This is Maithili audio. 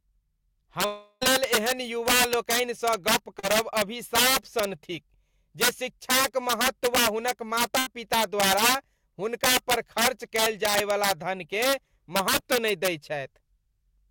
हमर लेल एहन युवा लोकनिसँ गप करब अभिशाप सन थिक जे शिक्षाक महत्व वा हुनक माता पिता द्वारा हुनका पर खर्च कयल जाइवला धनकेँ महत्व नहि दैत छथि।